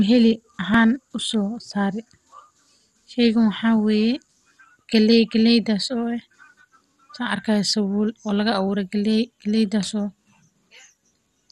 maxalli ahaan u soo saarey, sheygan waxaa waye galley, galley daso o eh san arki hayo sabull, o laga abure galley, galley das o